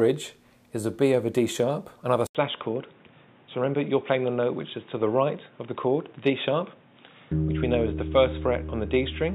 bridge is a B over D sharp, another slash chord. So remember you're playing the note which is to the right of the chord, the D sharp which we know is the first fret on the D string.